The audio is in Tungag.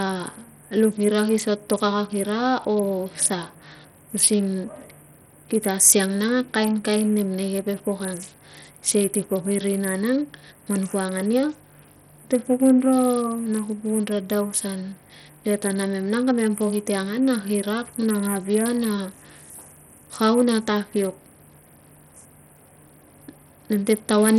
luk ma kisotok a kakira or sasi kita siang nang a kain kain en nei pok ang sei ti pok irina man kute angan ia nang kute pukun ro na ku pukun ro dasan de ta namen nag kirak na ngavia na kau n tapiok nem te taun